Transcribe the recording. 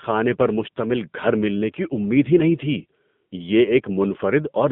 خانے پر مشتمل گھر ملنے کی امید ہی نہیں تھی – یہ ایک منفرد اور